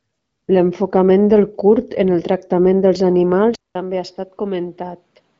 L'enfocament del curt en el tractament dels animals també ha estat comentat.